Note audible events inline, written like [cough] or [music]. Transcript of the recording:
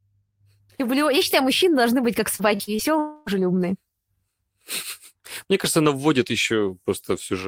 Люблю. Я считаю, мужчины должны быть как собаки, веселые дружелюбные. [laughs] Мне кажется, она вводит еще просто в сюжет